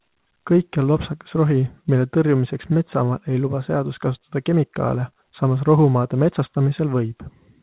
Kõikjal lopsakas rohi, mille tõrjumiseks metsamaal ei luba seadus kasutada kemikaale, samas rohumaade metsastamisel võib.